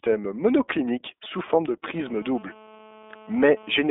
système monoclinique sous forme de prismes doubles, mais généralement